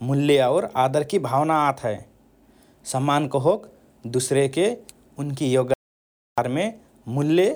मूल्य और आदरकि भावना आत हए । सम्मान कहोक दुसरेके उनकि योग्यताकि आधारमे मूल्य